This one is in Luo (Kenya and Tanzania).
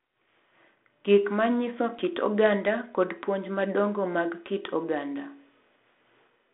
Gik ma nyiso kit oganda kod puonj madongo mag kit oganda.